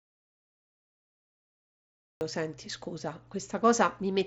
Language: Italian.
senti, scusa, questa cosa mi mette